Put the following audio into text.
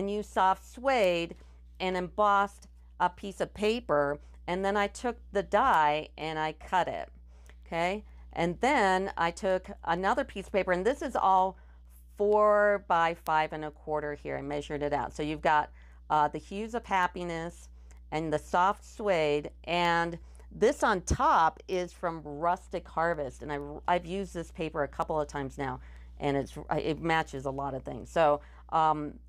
and used soft suede and embossed a piece of paper and then I took the die and I cut it. Okay. And then I took another piece of paper, and this is all four by five and a quarter here. I measured it out. So you've got uh, the hues of happiness and the soft suede. And this on top is from Rustic Harvest. And I, have used this paper a couple of times now, and it's it matches a lot of things. So um,